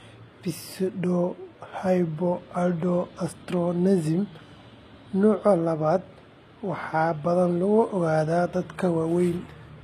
Pseudohypoaldosteronism nooca labad waxaa badanaa lagu ogaadaa dadka waaweyn.